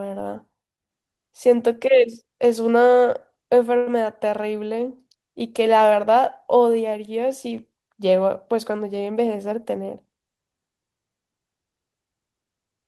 verdad. Siento que es, es una enfermedad terrible y que la verdad odiaría si llego, pues cuando llegue a envejecer, tener.